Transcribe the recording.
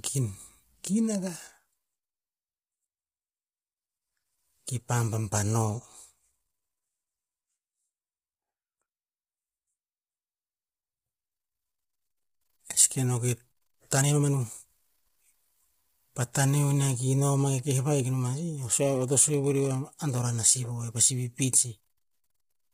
gin agah, kipa babanoh. E seke no ke taneh va manu, pa taneo na ki noma ke vahik enoma si, eo sue ba to sue vuru o, a doranah na sivoh e pasi pit si,